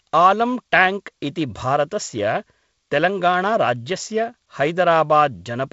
Alam tank इति भारतस्य तेलङ्गाणाराज्यस्य हैदराबाद्जनपदे